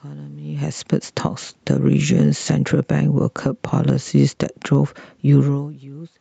economy has spurred talks the region's central bank will curb policies that drove euro yields